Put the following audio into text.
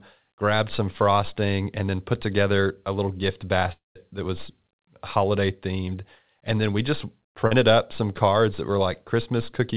grabbed some frosting, and then put together a little gift basket that was holiday themed. And then we just printed up some cards that were like Christmas cookie